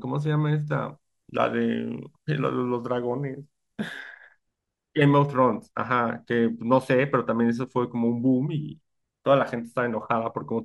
¿cómo se llama esta? La de la de los dragones. Game of Thrones, ajá, que no sé, pero también eso fue como un boom y toda la gente estaba enojada por cómo